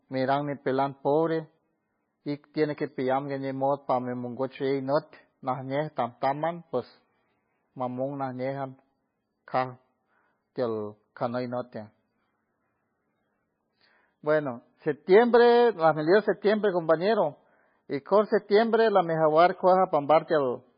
mirang ñipelan pobre, ik tiene que piyam ngueñe mod par mi mongoch shuey nüt, najñe tamtamha ps mamon najñe jan kaj tiel caney nüt tie, bueno septiembre ajmiliel septiembre compañero ikor septiembre lame jawar kuaj alpambar tiel